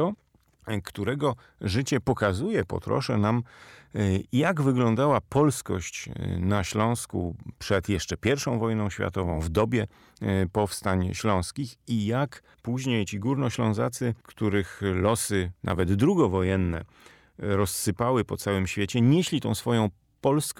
e, którego życie pokazuje potroszę nam, e, jak wyglądała polskość e, na Śląsku przed jeszcze I wojną światową, w dobie powstań śląskich i jak później ci górnoślązacy, których losy nawet drugowojenne rozsypały po całym świecie, nieśli tą swoją polskość